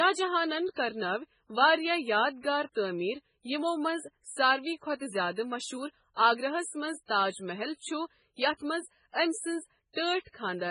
شاہ جہانن کرناوِ واریاہ یاد گارٕ تعمیٖر یِِمو منٛزٕ سارِوٕے کھۄتہٕ زیادٕ مٔشہوٗر آگراہس منز تاج محل چھ یتھ منٛز أمۍ سٕنٛز ٹٲٹھ خانٛدارنۍ